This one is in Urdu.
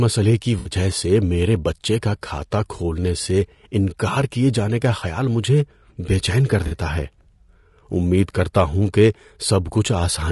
مسئلے کی وجہ سے میرے بچے کا کھاتہ کھولنے سے انکار کیے جانے کا خیال مجھے بے چین کر دیتا ہے، امید کرتا ہوں کہ سب کچھ آسانی